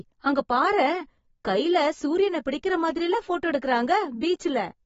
அங்க பாரேன் கைல சூரியன பிடிக்கற மாதிரில போட்டோ எடுக்கறாங்க ...பீச்ல